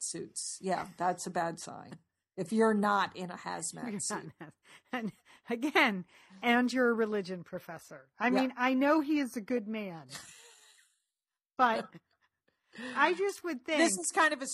suits. Yeah, that's a bad sign. If you're not in a hazmat suit, and again, and you're a religion professor. I mean, I know he is a good man, but. I just would think this is kind of a